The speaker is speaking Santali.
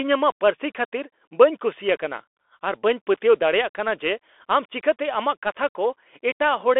ᱤᱧ ᱟᱢᱟᱜ ᱯᱟᱹᱨᱥᱤ ᱠᱷᱟᱹᱛᱤᱨ ᱵᱟᱹᱧ ᱠᱩᱥᱤ ᱟᱠᱟᱱᱟ ᱟᱨ ᱵᱟᱹᱧ ᱯᱟᱹᱛᱭᱟᱹᱣ ᱫᱟᱲᱮᱭᱟᱜ ᱠᱟᱱᱟ ᱡᱮ ᱟᱢ ᱪᱤᱠᱟᱹᱛᱮ ᱟᱢᱟᱜ ᱠᱟᱛᱷᱟ ᱠᱚ ᱮᱴᱟᱜ ᱦᱚᱲᱮ